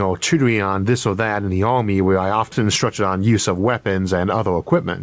or tutoring on this or that in the Army, where I often instructed on use of weapons and other equipment,